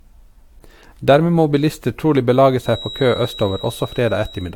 Dermed må bilister trolig belage seg på kø østover også fredag ettermiddag.